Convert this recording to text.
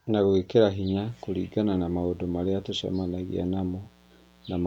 na gwĩkĩra hinya kũringana na maũndũ marĩa tũcemanagia namo na